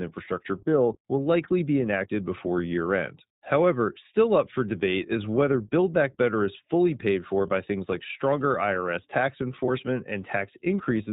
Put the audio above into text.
infrastructure bill will likely be enacted before year end. However, still up for debate is whether Build Back Better is fully paid for by things like stronger IRS tax enforcement and tax increases